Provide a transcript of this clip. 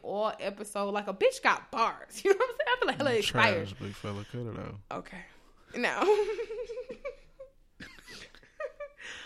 all episode like a bitch got bars. You know what I'm saying? I feel like hella expired. Trash, big fella, cut it out. Okay. No.